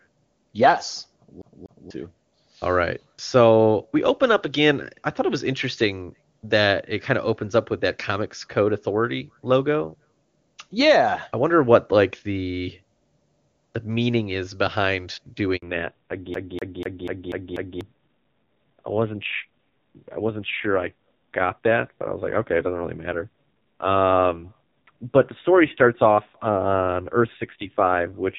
Yes, love to. All right. So we open up again. I thought it was interesting that it kind of opens up with that Comics Code Authority logo. Yeah. I wonder what like the the meaning is behind doing that again. I wasn't sh- I wasn't sure I got that, but I was like, okay, it doesn't really matter. Um, but the story starts off on Earth 65, which is the Spider Gwen,